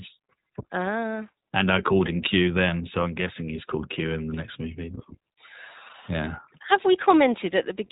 Uh, and I called him Q then, so I'm guessing he's called Q in the next movie. But yeah. Have we commented at the